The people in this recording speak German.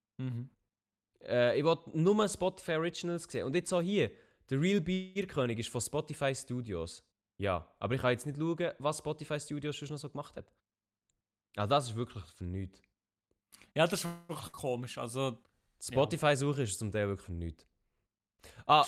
Mhm. Äh, ich will nur Spotify Originals sehen. Und jetzt auch hier, der Real Bierkönig ist von Spotify Studios. Ja, aber ich kann jetzt nicht schauen, was Spotify Studios schon noch so gemacht hat. Also das ist wirklich für nichts. Ja, das ist wirklich komisch. Also, Spotify-Suche ja. ist zum Teil wirklich nichts. Ah,